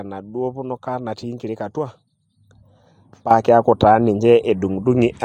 enaduo punuka natii nkirik atua, pakeeku taa ninche edung'dung'i